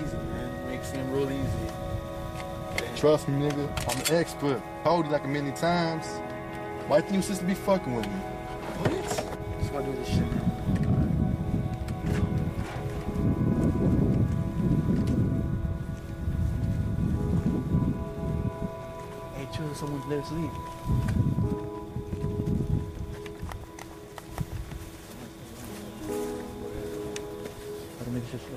easy, man. Makes him really Trust me, nigga. I'm an expert. Told you like a million times. Why think your sister be fucking with me? What? Just gonna do this shit, man. Hey, chill, someone's there asleep. Gotta make shit